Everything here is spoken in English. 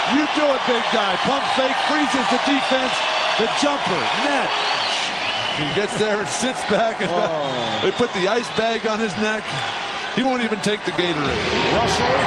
You do it, big guy. Pump fake, freezes the defense. The jumper, net, he gets there and sits back. And oh. they put the ice bag on his neck. He won't even take the Gatorade. Russell